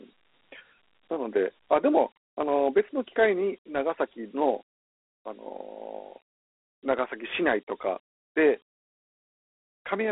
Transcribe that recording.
ん。なので、あ、でも、あのー別の機会に長崎の、あのー長崎市内とかで、亀